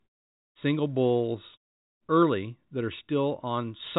single bulls early that are still on summer